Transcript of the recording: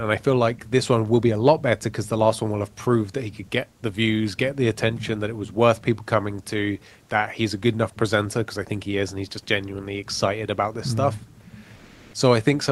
and I feel like this one will be a lot better because the last one will have proved that he could get the views, get the attention, that it was worth people coming to, that he's a good enough presenter because I think he is, and he's just genuinely excited about this mm. stuff. So I think